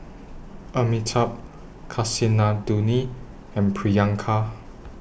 Amitabh Kasinadhuni and Priyanka